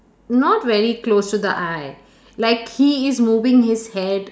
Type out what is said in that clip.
not very close to the eye like he is moving his head